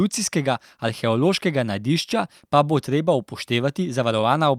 svetolucijskega arheološkega najdišča pa bo treba upoštevati zavarovana